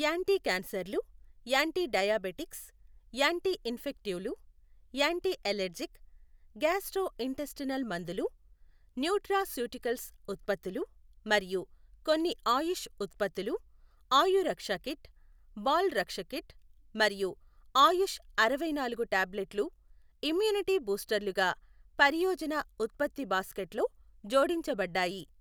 యాంటీకాన్సర్లు, anti diabetics, యాంటీఇన్ఫెక్టివ్లు, antiallergic, gastrointestinal మందులు, nutraceuticals ఉత్పత్తులు మరియు కొన్ని ఆయుష్ ఉత్పత్తులు ఆయురక్ష కిట్, బాల్ రక్ష కిట్ మరియు ఆయుష్ అరవైనాలుగు టాబ్లెట్లు ఇమ్యూనిటీ బూస్టర్లుగా పరియోజన ఉత్పత్తి బాస్కెట్లో జోడించబడ్డాయి.